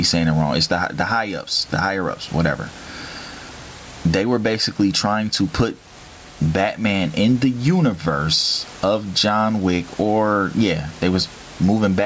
saying it wrong it's the the high ups the higher ups whatever they were basically trying to put batman in the universe of john wick or yeah they was moving